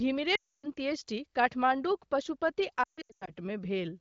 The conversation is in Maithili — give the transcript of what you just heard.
घिमिरेक अन्त्येष्टी काठमाण्डूक पशुपति आर्यघाटमे भेल।